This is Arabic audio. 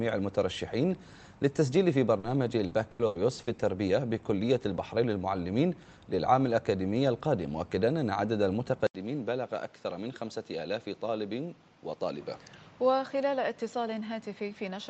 المترشحين للتسجيل في برنامج البكالوريوس في التربية بكلية البحرين للمعلمين للعام الأكاديمي القادم مؤكدا أن عدد المتقدمين بلغ أكثر من خمسة آلاف طالب وطالبة وخلال اتصال هاتفي في نشرة